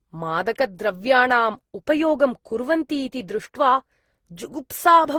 मादकद्रव्याणाम् उपयोगं कुर्वन्ति इति दृष्ट्वा जुगुप्सा